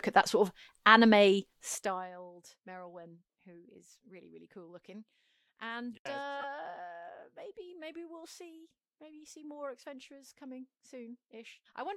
at that sort of anime styled Merilwen, who is really really cool looking. And yeah. uh, maybe maybe we'll see maybe you see more adventurers coming soon ish. I wonder